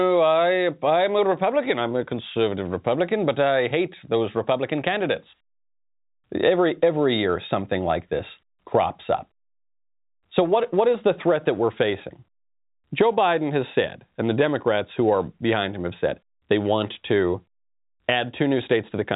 no, I, I'm a Republican. I'm a conservative Republican, but I hate those Republican candidates. Every, every year, something like this crops up. So, what, what is the threat that we're facing? Joe Biden has said, and the Democrats who are behind him have said, they want to add two new states to the